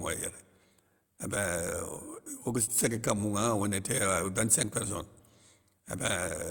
guémoye yéré, ébein oga ségué kamounŋa on nété euuh vinte cinq personne ébéinn